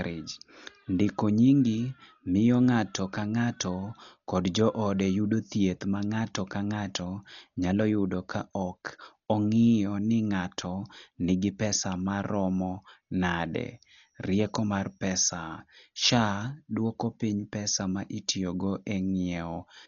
coverage. Ndiko nyingi miyo ng'ato ka ng'ato kod joode yudo thieth ma ng'ato ka ng'ato nyalo yudo ka ok ong'iyo ni ng'ato nigi pesa maromo nade. Rieko mar pesa, SHA duoko piny pesa maitiyo go e ng'iewo